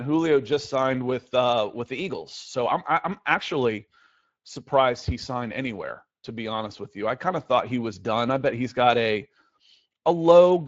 Julio just signed with uh, with the Eagles. So I'm I'm actually surprised he signed anywhere. To be honest with you, I kind of thought he was done. I bet he's got a a low